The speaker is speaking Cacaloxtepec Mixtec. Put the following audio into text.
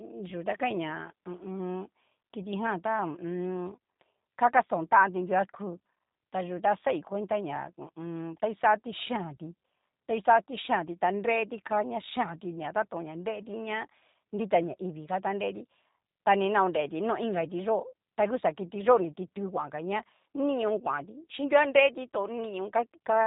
yu ta kain ña ktijan tá ho o on. ka kaston tanti nuan ku, ta yu ta xai cuenta ña hu u un. ta kixati yianti ta kixati chianti ta nreti ka ña chianti ña tatón ña nreti ña nrita ñaivii ka ta nreti ta ni na horeti no inka kiti yó ta nguxa kiti yó ni titu kuan ka ña nion kuanti chinruguan nreti tu nion, ka